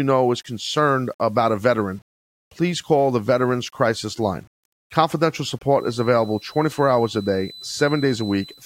know is concerned about a veteran, please call the Veterans Crisis Line. Confidential support is available 24 hours a day, seven days a week,